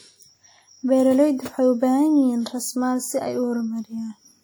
Beeralaydu waxay u baahan yihiin raasamaal si ay u horumariyaan.